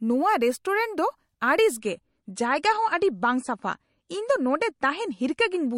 ᱱᱚᱶᱟ ᱨᱮᱥᱴᱳᱨᱮᱱᱴ ᱫᱚ ᱟᱹᱲᱤᱥ ᱜᱮ, ᱡᱟᱭᱜᱟ ᱦᱚᱸ ᱟᱹᱰᱤ ᱵᱟᱝ ᱥᱟᱯᱷᱟ, ᱤᱧ ᱫᱚ ᱱᱚᱸᱰᱮ ᱛᱟᱦᱮᱱ ᱦᱤᱨᱠᱷᱟᱹ ᱜᱤᱧ